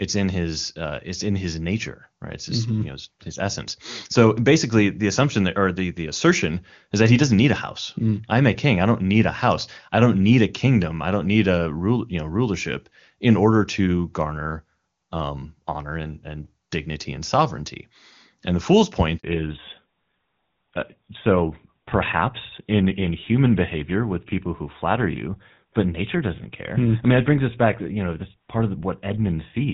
It's in his uh, it's in his nature, right? It's his, mm-hmm. you know, his, his, essence. So basically, the assumption that, or the the assertion is that he doesn't need a house. Mm. I'm a king. I don't need a house. I don't need a kingdom. I don't need a rule you know rulership in order to garner um, honor and, and dignity and sovereignty. And the fool's point is, uh, so perhaps in in human behavior with people who flatter you, but nature doesn't care. Hmm. I mean, that brings us back that, you know, that's part of the, what Edmund sees